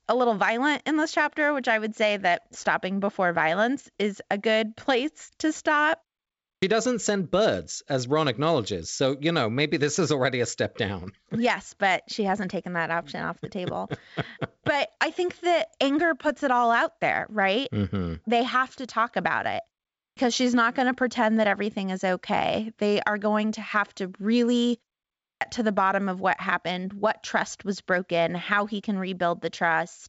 a little violent in this chapter, which I would say that stopping before violence is a good place to stop. She doesn't send birds, as Ron acknowledges. So, you know, maybe this is already a step down. yes, but she hasn't taken that option off the table. but I think that anger puts it all out there, right? Mm-hmm. They have to talk about it because she's not going to pretend that everything is okay. They are going to have to really get to the bottom of what happened, what trust was broken, how he can rebuild the trust.